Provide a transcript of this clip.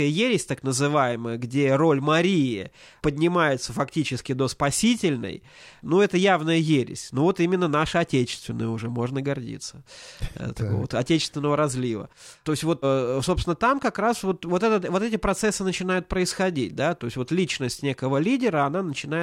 ересь, так называемая, где роль Марии поднимается фактически до спасительной, ну, это явная ересь. Ну, вот именно наша отечественная уже, можно гордиться. Э, вот отечественного разлива. То есть вот, э, собственно, там как раз вот, вот, этот, вот эти процессы начинают происходить, да, то есть вот личность некого лидера, она начинает